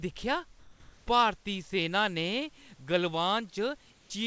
दिक्खेआ, भारती सैना ने गलवान च